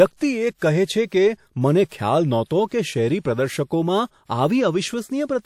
વ્યક્તિ એક કહે છે કે, મને ખ્યાલ નહોતો કે શેરી પ્રદર્શકોમાં આવી અવિશ્વસનીય